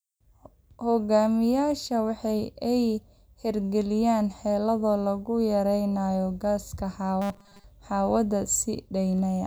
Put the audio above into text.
Hoggaamiyeyaashu waa in ay hirgeliyaan xeelado lagu yareynayo gaaska hawada sii deynaya.